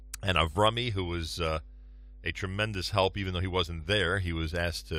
and Avrami, who was uh, a tremendous help, even though he wasn't there. He was asked